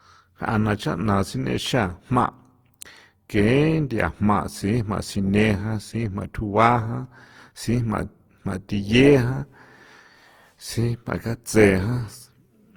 Jaꞌana chaꞌna sine xaa jma geen nthia jma siijma sine jan siijma thua jan siijma thyie jan siijma katsejan